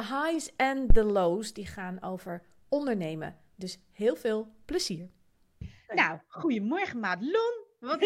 highs en de lows. Die gaan over ondernemen. Dus heel veel plezier. Nou, goedemorgen Madelon. Wat